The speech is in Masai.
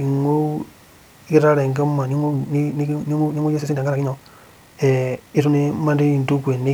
ashu kitara enkima nilo duo ake itiu nejia kingu osesen ata ninye intuke amu